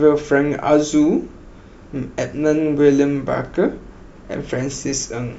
Frank Aroozoo Edmund William Barker and Francis Ng